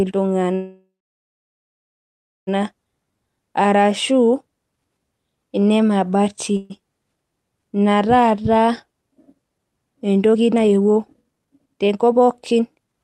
iltunganak oleng ashu nemebati ina taata neyeuo tenkop pookin